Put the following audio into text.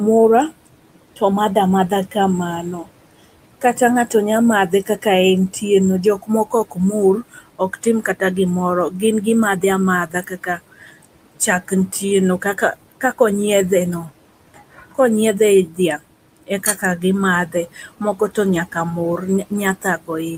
muramura to madha madha kamano kata, ng'ato nya madhe amadha kaka entie no jok moro ok mur ok tim kata gimoro gin gimadhe amadha kaka chak ntie no. Kaka onyiedhe no konyiedhe dhiang' ekaka gimadhe moko to nyaka mur nya kago igi.